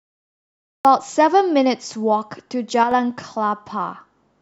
about seven minutes' walk to Jalan Klapa